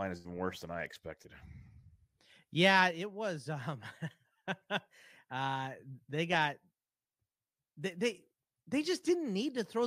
has been worse than I expected. Yeah, it was. Um, uh, they got they, they they just didn't need to throw